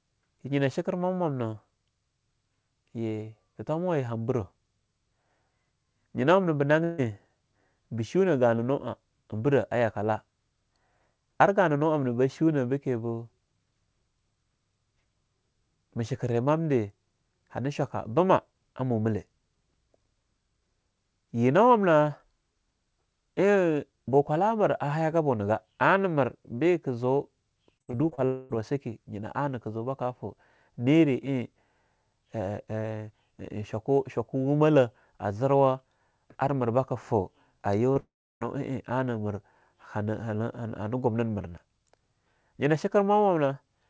ta nyina shikir mam-wamna ye thethoma waye han birow, nyina wamnah ba nagine ba shunah gananu'a eing birah a yakalah ar gananu amna ba shunah be kim boo ma shikire mam deh hana shwaka bimah a mo mele. Yino wamna eing bo kwallah amir ahayaga bunagah anah mir be kah zu kah du kwala amirwa sakeh nyina anah kah zu bakah fah niri eing eh..e-e shwaku shwaku wumala a zirwa ar mir bakah fah a yura a eing annah mir hana hana gumnin mirna. Nyina shikir mam wamna